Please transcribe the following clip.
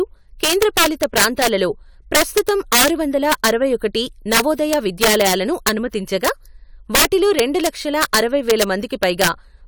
కేంద్రపాలిత ప్రాంతాలలో ప్రస్తుతం ఆరు వందల అరవైఒకటి నవోదయ విద్యాలయాలను అనుమతించగా, వాటిలో రెండు లక్షల అరవై వేలమందికి పైగా